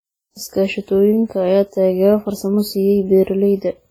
Iskaashatooyinka ayaa taageero farsamo siiya beeralayda.